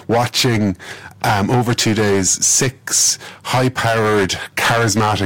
watching um, over two days six high powered, charismatic